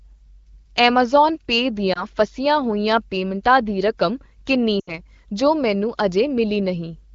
Amazon pay ਦੀਆਂ ਫਸੀਆਂ ਹੋਈਆਂ ਪੇਮਟਾਂ ਦੀ ਰਕਮ ਕਿੰਨੀ ਹੈ ,ਜੋ ਮੈਨੂੰ ਅਜੇ ਮਿਲੀ ਨਹੀਂ